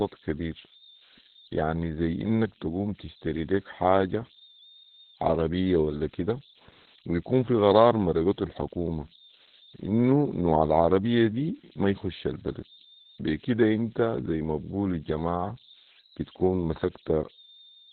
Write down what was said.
كبير، يعني ذي انك تقوم تشتري ليك حاجه عربيه ولاكده ويكون في قرار مرقتوا الحكومه انو نوع العربيه دي ما يخش البلد ، بي كده انت ذي ما بيقولو الجماعه بتكون مسكت